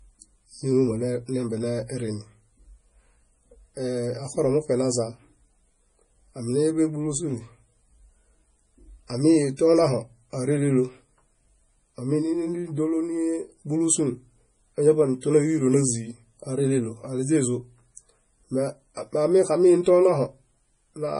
néluma némbie nerini yaxoroŋ muṗe nazaa, amiñaḃe ḃulusuni amiinto onaxo oereɭelo. Aminni dólo nibulusuni nañaḃa toniyiro nañaḃanazii oereɭelo aaleźezo amixamiinto onaxo,